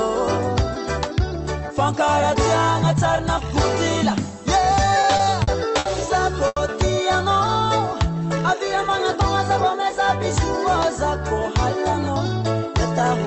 krarnakudillabil